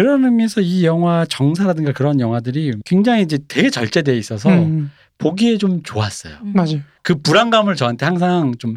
그런 의미에서 이 영화 정사라든가 그런 영화들이 굉장히 이제 되게 절제돼 있어서 음. 보기에 좀 좋았어요. 음. 맞아요. 그 불안감을 저한테 항상 좀